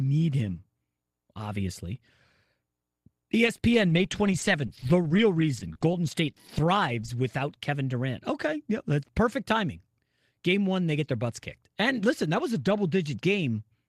need him? Obviously. ESPN, May 27th. The real reason Golden State thrives without Kevin Durant. Okay, yep, that's perfect timing. Game one, they get their butts kicked. And listen, that was a double digit game